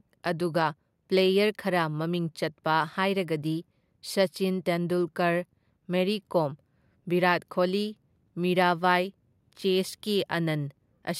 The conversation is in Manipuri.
ꯑꯗꯨꯒ ꯄ꯭ꯂꯦꯌꯔ ꯈꯔ ꯃꯃꯤꯡ ꯆꯠꯄ ꯍꯥꯏꯔꯒꯗꯤ ꯁꯆꯤꯟ ꯇꯦꯟꯗꯨꯜꯀꯔ, ꯃꯦꯔꯤ ꯀꯣꯝ, ꯕꯤꯔꯥꯠ ꯈꯣꯂꯤ, ꯃꯤꯔꯥ ꯕꯥꯏ, ꯆꯦꯁꯀꯤ ꯑꯥꯅꯟ,